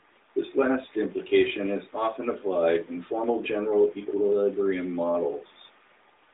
This last implication is often applied in formal general equilibrium models.